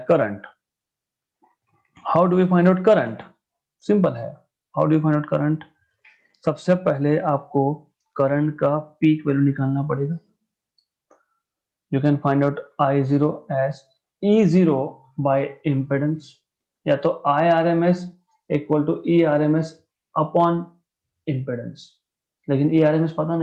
current how do you find out current simple है how do find out current सबसे पहले आपको current का पीक वैल्यू निकालना पड़ेगा you can find out I zero is E zero by impedance या तो I R M S equal to E R M S upon impedance लेकिन E R M S पता